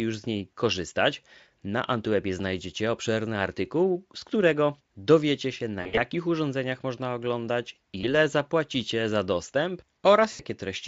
już z niej korzystać. Na Antwebie znajdziecie obszerny artykuł, z którego dowiecie się na jakich urządzeniach można oglądać, ile zapłacicie za dostęp oraz jakie treści